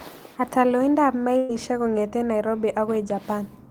Ata loindap mailisiek kong'eten nairobi agoi japan